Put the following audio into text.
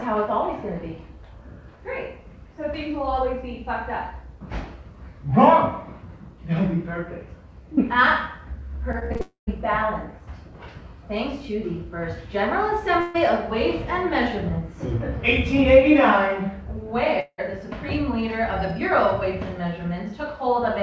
how it's always going to be. Great. So things will always be fucked up. Wrong. They'll be perfect. Not perfectly balanced. Thanks to the first General Assembly of Weights and Measurements. 1889. Where the Supreme Leader of the Bureau of Weights and Measurements took hold of